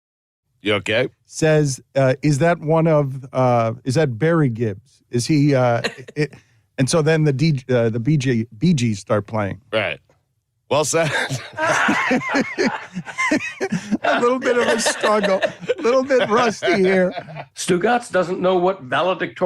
You okay? Says, uh, is that one of, uh, is that Barry Gibbs? Is he, uh, it, and so then the, DJ, uh, the BG, Bee Gees start playing. Right. Well said. a little bit of a struggle, a little bit rusty here. Stugotz doesn't know what valedictorian